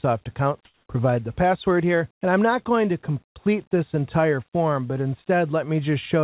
accounts provide the password here. And I'm not going to complete this entire form, but instead let me just show